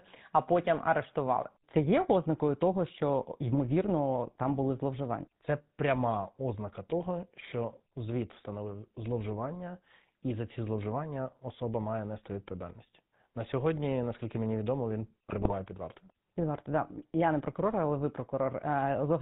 а потім арештували. Це є ознакою того, що ймовірно там були зловживання. Це пряма ознака того, що звіт встановив зловживання, і за ці зловживання особа має нести відповідальність. На сьогодні, наскільки мені відомо, він перебуває під вартою. Під вартою, да. Я не прокурор, але ви прокурор. Е, з